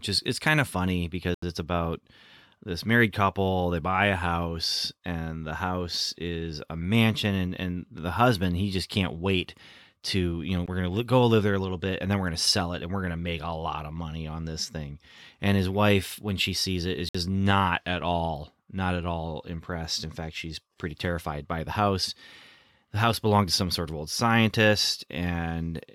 is it's kind of funny because it's about this married couple they buy a house and the house is a mansion and, and the husband he just can't wait to you know we're gonna go live there a little bit and then we're gonna sell it and we're gonna make a lot of money on this thing and his wife when she sees it is just not at all not at all impressed in fact she's pretty terrified by the house the house belonged to some sort of old scientist and